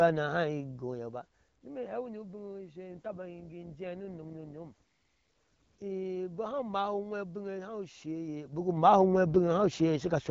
haa igoyo ba. ni imee in hɛuiyim ubin e imee shini sake in jɛɛ unom nyom nyom bik haa u mahe un. wɛɛ ubiŋŋeye haa usheye, bik u mahe unwee ubin shu